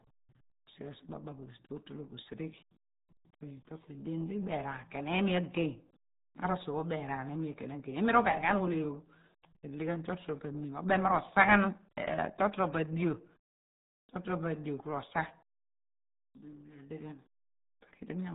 pighagba ootologh osereghi bon ipe ku edien di beeraan imi agey imi ru phor ghon ohle ro mi le le ghan to to obo amem oben mu rosa ghan totrobo adio totrobo adio ku risa ipe ku edi mu